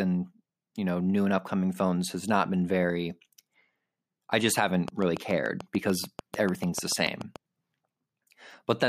in you know new and upcoming phones has not been very i just haven't really cared because everything's the same but then